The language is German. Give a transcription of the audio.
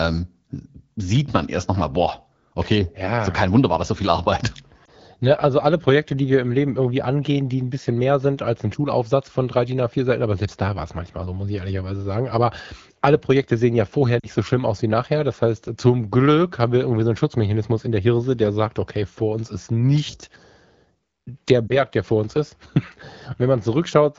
ähm, sieht man erst nochmal, boah, okay, ja. so kein Wunder war das so viel Arbeit. Ne, also alle Projekte, die wir im Leben irgendwie angehen, die ein bisschen mehr sind als ein Schulaufsatz von drei DIN A4 Seiten, aber selbst da war es manchmal so, muss ich ehrlicherweise sagen. Aber alle Projekte sehen ja vorher nicht so schlimm aus wie nachher. Das heißt, zum Glück haben wir irgendwie so einen Schutzmechanismus in der Hirse, der sagt, okay, vor uns ist nicht der Berg, der vor uns ist. wenn man zurückschaut,